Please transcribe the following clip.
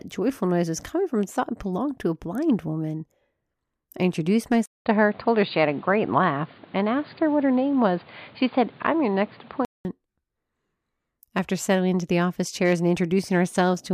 joyful noise was coming from and saw it belonged to a blind woman. I introduced myself to her, told her she had a great laugh, and asked her what her name was. She said, I'm your next appointment. After settling into the office chairs and introducing ourselves to